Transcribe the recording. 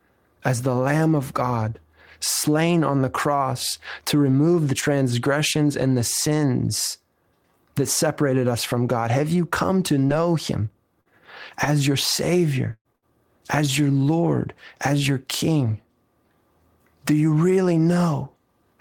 as the Lamb of God, slain on the cross to remove the transgressions and the sins that separated us from God? Have you come to know him as your Savior, as your Lord, as your King? Do you really know